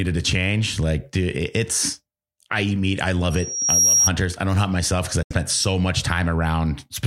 needed a change. Like, dude, it's I eat meat. I love it. I love hunters. I don't hunt myself because I spent so much time around